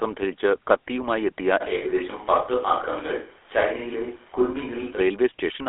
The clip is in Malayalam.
ധരിച്ച് കത്തിയുമായി എത്തിയ ഏകദേശം പത്ത് ആക്രമികൾ, ചൈനയിലെ കുൻമിങ്ങിൽ റെയിൽവേ സ്റ്റേഷൻ